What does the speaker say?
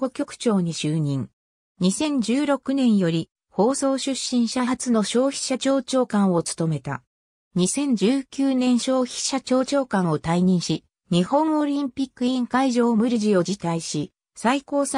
護局長に就任。2016年より放送出身者初の消費者庁長官を務めた。2019年消費者庁長官を退任し、日本オリンピック委員会上無理事を辞退し、最高